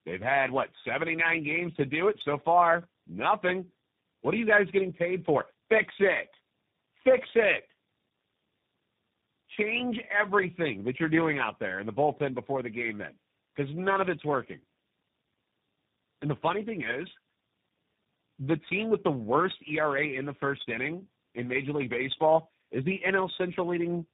They've had what, 79 games to do it so far? Nothing. What are you guys getting paid for? Fix it. Fix it. Change everything that you're doing out there in the bullpen before the game, then, because none of it's working. And the funny thing is, the team with the worst ERA in the first inning in Major League Baseball is the NL Central leading